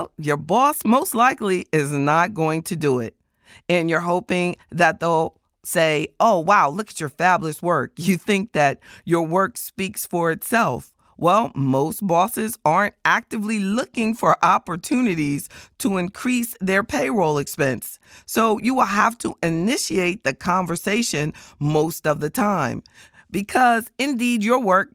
your boss most likely is not going to do it. And you're hoping that they'll say, Oh, wow, look at your fabulous work. You think that your work speaks for itself. Well, most bosses aren't actively looking for opportunities to increase their payroll expense. So you will have to initiate the conversation most of the time because indeed your work